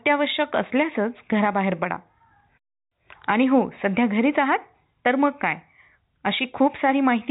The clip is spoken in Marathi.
अत्यावश्यक असल्यासच घराबाहेर पडा आणि हो सध्या घरीच आहात तर मग काय अशी खूप सारी माहिती